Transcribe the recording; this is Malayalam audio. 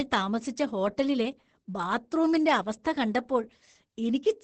താമസിച്ച ഹോട്ടലിലെ ബാത്ത്‌റൂമിന്റെ അവസ്ഥ കാണ്ടപ്പോള്‍ എനിക്ക്